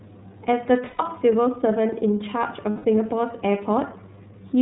as the top civil servant in charge of Singapore's airport he